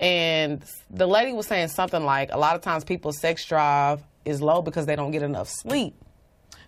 and the lady was saying something like, a lot of times people's sex drive is low because they don't get enough sleep,